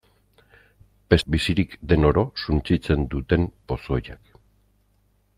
bizirik den oro suntsitzen duten pozoiak.